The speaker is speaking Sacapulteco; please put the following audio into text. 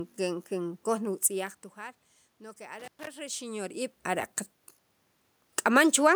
kinkoj wutz'yaq tujaal sino el re xeyor iib' ara' ka k'aman chuwan